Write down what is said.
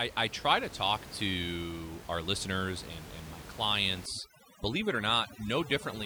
I, I try to talk to our listeners and, and my clients, believe it or not, no differently